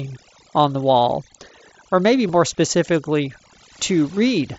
on the wall, or maybe more specifically, to read